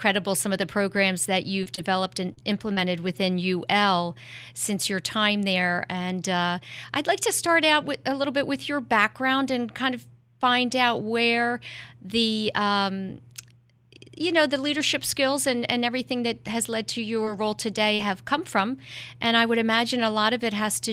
incredible some of the programs that you've developed and implemented within UL since your time there. And uh, I'd like to start out with a little bit with your background and kind of find out where the um, you know the leadership skills and, and everything that has led to your role today have come from and i would imagine a lot of it has to